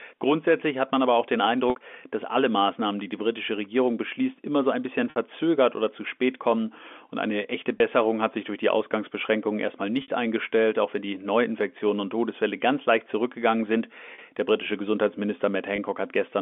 Grundsätzlich hat man aber auch den Eindruck, dass alle Maßnahmen, die die britische Regierung beschließt, immer so ein bisschen verzögert oder zu spät kommen. Und eine echte Besserung hat sich durch die Ausgangsbeschränkungen erstmal nicht eingestellt, auch wenn die Neuinfektionen und Todesfälle ganz leicht zurückgegangen sind. Der britische Gesundheitsminister Matt Hancock hat gestern